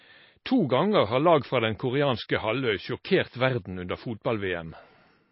To ganger har lag fra den koreanske halvøy sjokkert verden under fotball-VM.